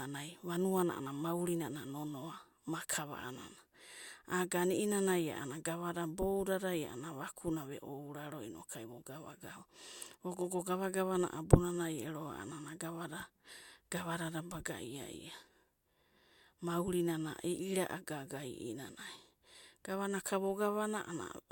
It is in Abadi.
ounanai vanuana maurinana nonoa, makava a'anana, agana i'inanai a'anana gavada iboudadai a'anana vakiuna ve'ouraro inoku vo gava gava, vo gogo gava'gava abunanai ero gavada gavadada baga ia'ia, maurinana e'iraagaga e'inanai, gavanaka vo gavania a'anana